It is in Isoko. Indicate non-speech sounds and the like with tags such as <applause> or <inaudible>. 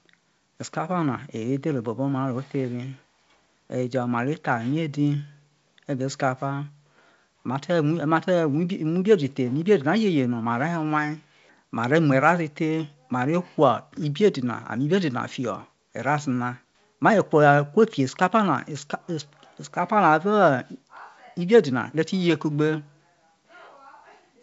isikapa na awo edhere bu obu no aro the ri ejo̠ ma re the ame edi evao isi kapa mate muibi di the ibiedi na je ye no ma re w ma re muo erase the ma ve kuo ame ibiedi na ho erase na maje kue fiho̠ isibapa na isikapa isi isi isikapa na a <noise> avo̠ ibiedi na ave ti ye kugbe